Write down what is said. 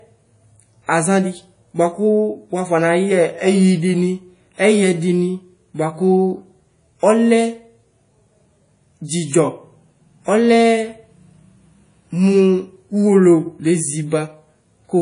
azadɩ bʋakʋ wʋaɔyɛ ɛyɩdɩnɩ ɛyɛdɩnɩ bʋakʋ ɔlɛ dzidzɔ ɔle mʋ ʋwolowʋ leziba